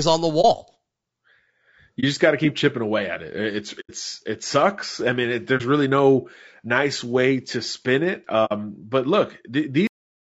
is on the wall? You just got to keep chipping away at it. It's it's it sucks. I mean, it, there's really no nice way to spin it. Um, but look, th- these can